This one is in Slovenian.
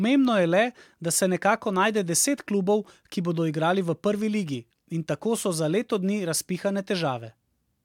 Pomembno je le, da se nekako najde deset klubov, ki bodo igrali v prvi ligi, in tako so za leto dni razpihane težave.